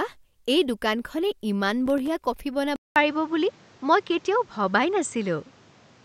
এই দোকানখনে ইমান বঢ়িয়া কফি বনাব পাৰিব বুলি মই কেতিয়াও ভবাই নাছিলোঁ।